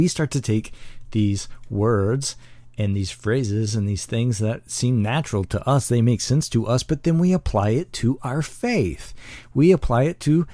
start to take these words and these phrases and these things that seem natural to us, they make sense to us, but then we apply it to our faith. We apply it to